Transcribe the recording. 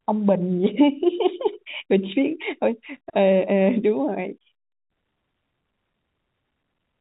ông Bình gì mình chỉ biết Ờ, ờ, ờ, đúng rồi